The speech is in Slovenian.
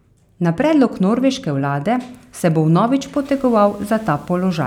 Na predlog norveške vlade se bo vnovič potegoval za ta položaj.